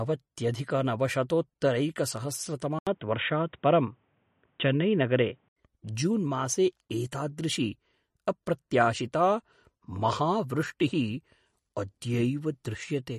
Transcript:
षण्णवत्यधिकनवशतोत्तरैकसहस्रतमात् वर्षात् परं, चेन्नैनगरे जून्मासे एतादृशी अप्रत्याशिता महावृष्टिः अद्यैव दृश्यते।